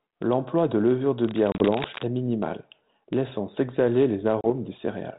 L'emploi de levure de bière blanche est minimal, laissant s'exhaler les arômes des céréales.